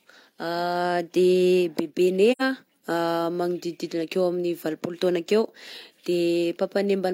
de bebenay magnodidididina akeo amin'ny valopolo taogna akeo, papanay mbany